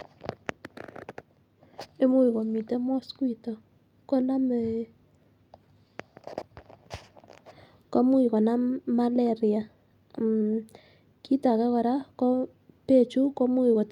imuch komiten mosquito konomee komuch konam malaria .kit age koraa ko bechu komuch